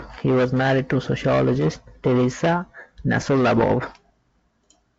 he was married to sociologist Teresa Gnasso Labov.